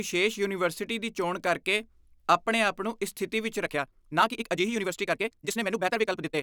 ਵਿਸ਼ੇਸ਼ ਯੂਨੀਵਰਸਿਟੀ ਦੀ ਚੋਣ ਕਰਕੇ ਆਪਣੇ ਆਪ ਨੂੰ ਇਸ ਸਥਿਤੀ ਵਿੱਚ ਰੱਖਿਆ ਨਾ ਕੀ ਇੱਕ ਅਜਿਹੀ ਯੂਨੀਵਰਸਿਟੀ ਕਰਕੇ ਜਿਸ ਨੇ ਮੈਨੂੰ ਬਿਹਤਰ ਵਿਕਲਪ ਦਿੱਤੇ